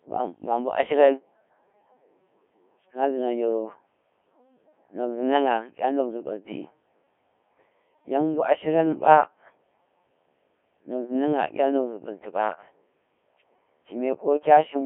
ba mbu a shirang nga zirang yoro nuzi nanga ya nozi burti yan mbu a shirang ɓa nozzhi nanang ya nozzhzi burti ɓa kume ko kya shim